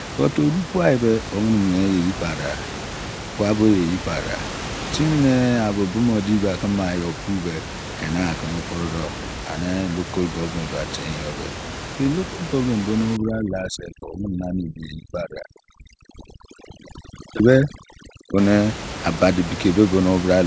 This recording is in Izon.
but oruo pua yi be omene mieeyo kpo aria pua boyi eyi kpo aria timine abo bomodi pake mayo puado kenar akene one do ani bcal govt i e atinyo be be local govt bo no obra lasi kpo omene na be ebieyi kpo aria be abudi bike owobra